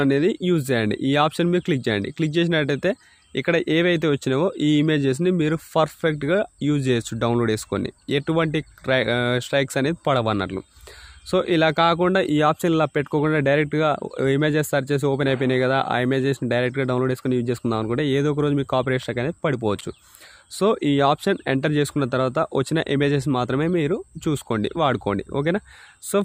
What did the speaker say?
అనేది యూజ్ చేయండి ఈ ఆప్షన్ మీరు క్లిక్ చేయండి క్లిక్ చేసినట్టయితే ఇక్కడ ఏవైతే వచ్చినావో ఈ ఇమేజెస్ని మీరు పర్ఫెక్ట్గా యూజ్ చేయొచ్చు డౌన్లోడ్ చేసుకొని ఎటువంటి స్ట్రైక్స్ అనేది పడవన్నట్లు సో ఇలా కాకుండా ఈ ఆప్షన్ ఇలా పెట్టుకోకుండా డైరెక్ట్గా ఇమేజెస్ సర్చ్ చేసి ఓపెన్ అయిపోయినాయి కదా ఆ ఇమేజెస్ని డైరెక్ట్గా డౌన్లోడ్ చేసుకుని యూజ్ చేసుకుందాం అనుకుంటే ఏదో ఒక రోజు మీకు కాపరేట్ స్ట్రైక్ అనేది పడిపోవచ్చు సో ఈ ఆప్షన్ ఎంటర్ చేసుకున్న తర్వాత వచ్చిన ఇమేజెస్ మాత్రమే మీరు చూసుకోండి వాడుకోండి ఓకేనా సో